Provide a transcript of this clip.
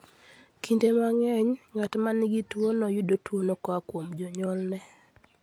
Kinde mang'eny, ng'at ma nigi tuwono yudo tuwono koa kuom janyuolne.